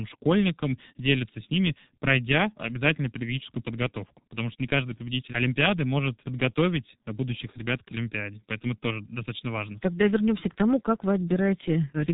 школьникам, делятся с ними, пройдя обязательно педагогическую подготовку. Потому что не каждый победитель Олимпиады может подготовить будущих ребят к Олимпиаде. Поэтому это тоже достаточно важно. Тогда вернемся к тому, как вы отбираете